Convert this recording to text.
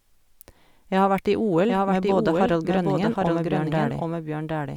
Jeg har vært i OL med både Harald Grønningen og med Bjørn Dæhlie.